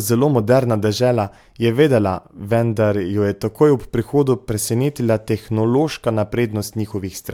zelo moderna dežela, je vedela, vendar jo je takoj ob prihodu presenetila tehnološka naprednost njihovih